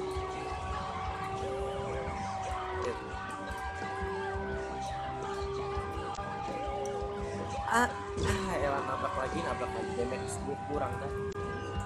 shit ah ah elah nabrak lagi nabrak lagi damage gue kurang dah